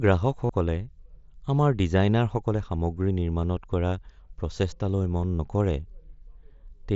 গ্ৰাহকসকলে আমাৰ ডিজাইনাৰসকলে সামগ্ৰী নিৰ্মাণত কৰা প্ৰচেষ্টালৈ মন নকৰে